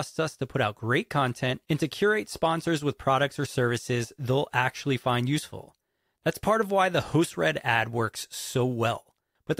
us to put out great content and to curate sponsors with products or services they'll actually find useful. That's part of why the host-read ad works so well. But the